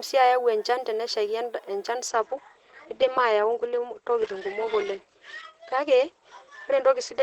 si ayau enchan teneshaiki enchan sapuk, nidim ayau nkulie tokiting kumok oleng. Kake, ore entoki sidai